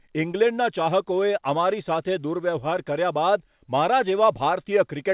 ઇંગ્લેન્ડના ચાહકોએ અમારી સાથે દુર્વ્યવહાર કર્યા બાદ મારા જેવા ભારતીય ક્રિકેટ